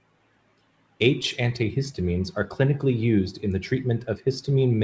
H-antihistamines are clinically used in the treatment of histamine-mediated